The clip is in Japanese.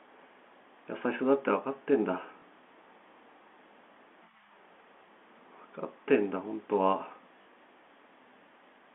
優しさだって分かってんだ分かってんだ本当は